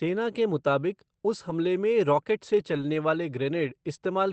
सेना के मुताबिक, उस हमले में रॉकेट से चलने वाले ग्रेनेड इस्तेमाल